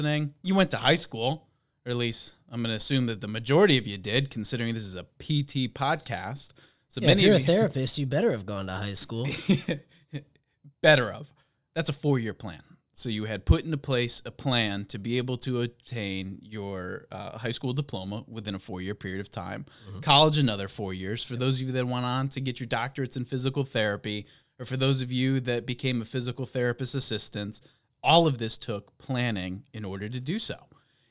listening, you went to high school, or at least I'm going to assume that the majority of you did, considering this is a PT podcast. So yeah, many if you're a you, therapist, you better have gone to high school. better of. That's a four year plan. So you had put into place a plan to be able to obtain your uh, high school diploma within a four-year period of time, mm-hmm. college another four years. For those of you that went on to get your doctorates in physical therapy, or for those of you that became a physical therapist assistant, all of this took planning in order to do so.